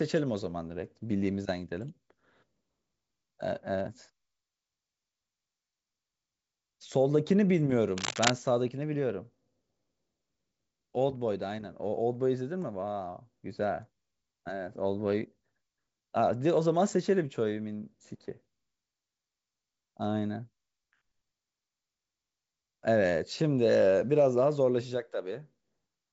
seçelim o zaman direkt. Bildiğimizden gidelim. E, evet. Soldakini bilmiyorum. Ben sağdakini biliyorum. Oldboy'da aynen. O Oldboy izledin mi? Vaa güzel. Evet Oldboy. Aa, di- o zaman seçelim Choi Min-sik'i. Aynen. Evet. Şimdi biraz daha zorlaşacak tabii.